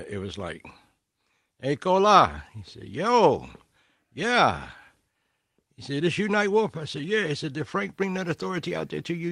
it was like, Hey, Kola. He said, Yo, yeah. He said, This you, Night Wolf? I said, Yeah. He said, Did Frank bring that authority out there to you